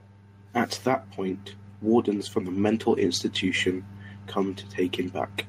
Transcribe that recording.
At that point, wardens from the mental institution come to take him back.